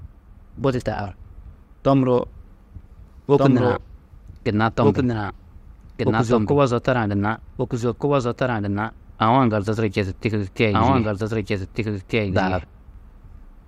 budi daaru. To muro wôku nurã gunna to muro, wôku zo kubo zo tarã gunna aũ aŋgaldo turo četu tigiri tia yûdurie